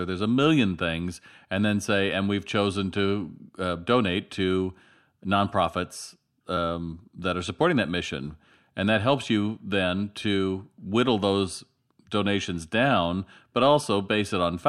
or there's a million things, and then say, and we've chosen to uh, donate to nonprofits um, that are supporting that mission. And that helps you then to whittle those donations down, but also base it on